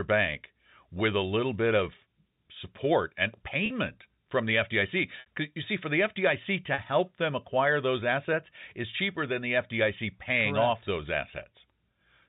bank with a little bit of support and payment from the FDIC. You see, for the FDIC to help them acquire those assets is cheaper than the FDIC paying Correct. off those assets.